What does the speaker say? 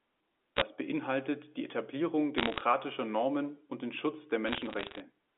Das beinhaltet die Etablierung demokratischer Normen und den Schutz der Menschenrechte.